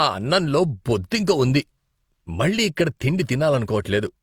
అన్నంలో బొద్దింక ఉంది, మళ్ళీ ఇక్కడ తిండి తినగలననుకోవట్లేదు.